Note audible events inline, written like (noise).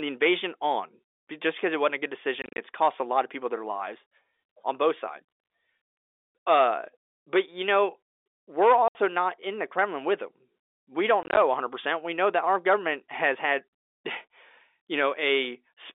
the invasion on, just because it wasn't a good decision, it's cost a lot of people their lives on both sides. Uh, but you know, we're also not in the Kremlin with him we don't know 100%. We know that our government has had, (laughs) you know, a